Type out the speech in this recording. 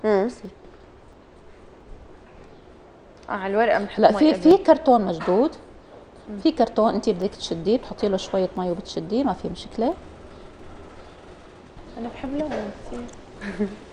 اه على الورقه بنحط لا في في كرتون مشدود في كرتون انت بدك تشديه بتحطي له شويه مي وبتشديه ما في مشكله انا بحب لون كثير